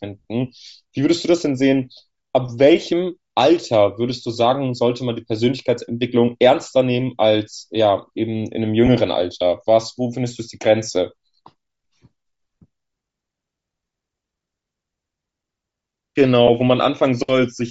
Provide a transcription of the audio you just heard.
finden. Wie würdest du das denn sehen? ab welchem Alter würdest du sagen, sollte man die Persönlichkeitsentwicklung ernster nehmen als ja eben in einem jüngeren Alter? Was, wo findest du ist die Grenze? Genau, wo man anfangen soll, sich